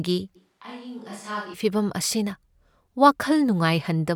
ꯑꯢꯪ ꯑꯁꯥꯒꯤ ꯐꯤꯚꯝ ꯑꯁꯤꯅ ꯋꯥꯈꯜ ꯅꯨꯡꯉꯥꯏꯍꯟꯗꯕ